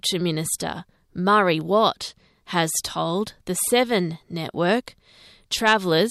Minister Murray Watt has told the Seven Network travellers